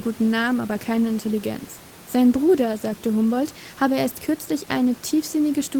guten Namen, aber keine Intelligenz. Sein Bruder, sagte Humboldt, habe erst kürzlich eine tiefsinnige